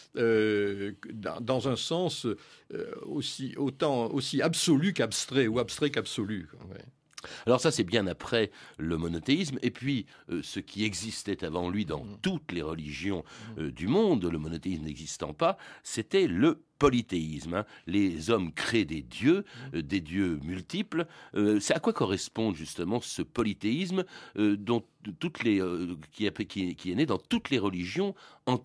dans, un sens aussi, autant, aussi absolu qu'abstrait ou abstrait qu'absolu. Alors ça, c'est bien après le monothéisme, et puis ce qui existait avant lui dans mm. toutes les religions mm. du monde, le monothéisme n'existant pas, c'était le polythéisme. Hein. Les hommes créent des dieux, euh, des dieux multiples. Euh, c'est à quoi correspond justement ce polythéisme euh, dont toutes les, qui, est né dans toutes les religions